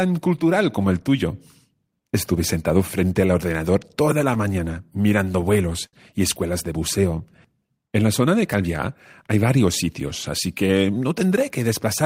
tan cultural como el tuyo. Estuve sentado frente al ordenador toda la mañana mirando vuelos y escuelas de buceo. En la zona de Calviá hay varios sitios, así que no tendré que desplazarme